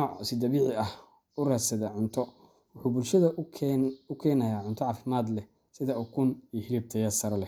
nooc si dabiici ah u raadsada cunto, wuxuu bulshada u keenayaa cunto caafimaad leh sida ukun iyo hilib tayo sare leh,